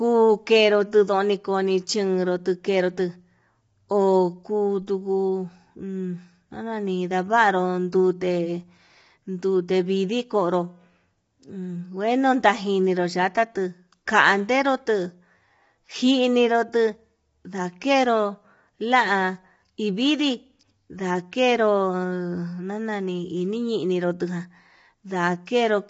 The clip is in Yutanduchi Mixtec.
tukuero koni noni tukenró, tuku otuku umm ndanani ndavaró ndute ndute vidii konró uun ngueno tajininro yata tuu kanderu tuu njiniru tuu, ndakero la tividii lakero la nani nininro nda'a, ndakero